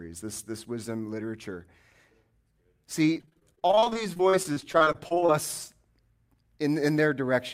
this, this wisdom literature. See, all these voices try to pull us in, in their direction